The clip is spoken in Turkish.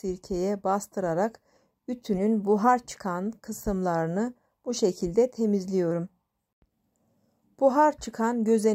sirkeye bastırarak ütünün buhar çıkan kısımlarını bu şekilde temizliyorum. Buhar çıkan